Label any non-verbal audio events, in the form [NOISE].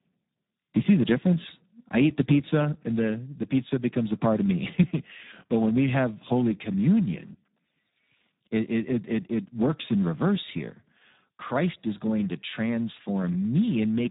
Do you see the difference? I eat the pizza and the, the pizza becomes a part of me. [LAUGHS] but when we have Holy Communion, it, it, it, it works in reverse here. Christ is going to transform me and make